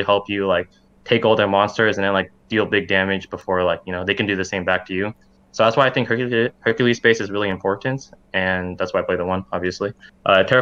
help you like take all their monsters and then like deal big damage before like you know they can do the same back to you. So that's why I think Hercules, space is really important, and that's why I play the one, obviously. Uh,